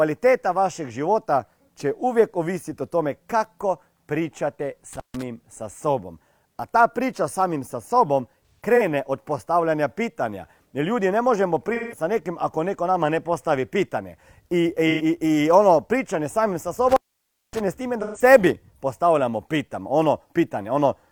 kvaliteta vašeg života će uvijek ovisiti o tome kako pričate samim sa sobom. A ta priča samim sa sobom krene od postavljanja pitanja. Jer ljudi ne možemo pričati sa nekim ako neko nama ne postavi pitanje. I, ono pričanje samim sa sobom počinje s time da sebi postavljamo pitam, ono pitanje, ono